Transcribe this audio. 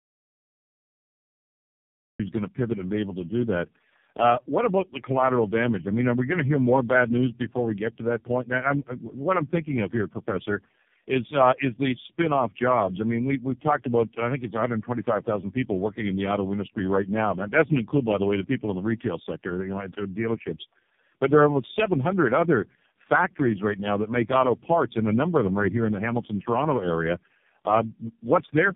is going to pivot and be able to do that. Uh, what about the collateral damage? I mean, are we going to hear more bad news before we get to that point? Now, I'm, what I'm thinking of here, Professor, is uh, is the spin-off jobs. I mean, we we've talked about. I think it's 125,000 people working in the auto industry right now. That doesn't include, by the way, the people in the retail sector. You know, at the dealerships. But there are about 700 other factories right now that make auto parts, and a number of them right here in the Hamilton, Toronto area. Uh, what's their